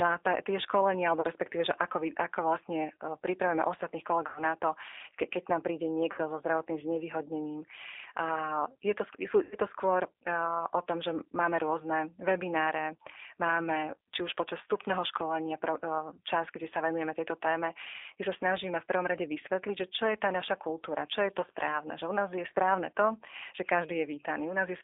No a tá, tie školenia, alebo respektíve, že ako, ako vlastne e, pripravíme ostatných kolegov na to, ke, keď nám príde niekto so zdravotným znevýhodnením. A je, to, to skôr e, o tom, že máme rôzne webináre, máme či už počas vstupného školenia pro, e, čas, kde sa venujeme tejto téme, kde sa snažíme v prvom rade vysvetliť, že čo je tá naša kultúra, čo je to správne. Že u nás je správne to, že každý je vítaný. U nás je